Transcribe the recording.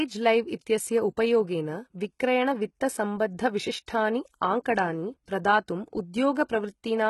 live इत्यस्य उपयोगेन विक्रयणवित्तसम्बद्धविशिष्टानि आँकडानि प्रदातुं उद्योगप्रवृत्तीनां